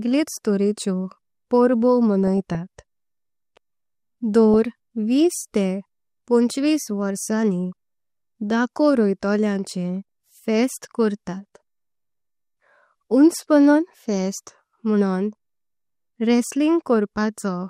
वेगळेच तोरेच्यो पर्व मोनयतात। दोर विस ते पंचविश वर्सांम्नी दाखो रोइतोल्यांचें फेस्ट कोर्तात। उन्स्पुन्नेफेस्ट म्हूणों व्रसलिंग कोरपाचो